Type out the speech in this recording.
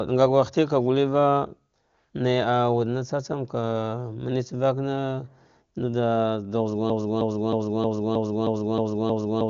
ngur hiteka guleva nai ah wudu natsa tsanka mentsa vakana nada nada dugh zugungh